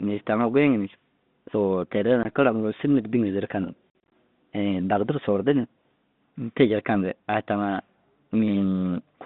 mêri taŋa goyiŋi nir too teere na kira nuruu sîri nir dîŋa jirkarnir dardir soordi ni. Te jirkandi aya taŋaa inii